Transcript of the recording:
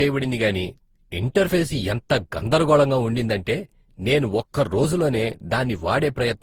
చేయబడింది కానీ ఇంటర్ఫేస్ ఎంత గందరగోళంగా ఉండిందంటే నేను ఒక్క రోజులోనే దాన్ని వాడే ప్రయత్నం